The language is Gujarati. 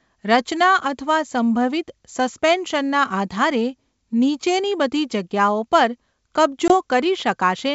રચના અથવા સંભવિત સસ્પેન્શનના આધારે નીચેની બધી જગ્યાઓ પર કબજો કરી શકાશે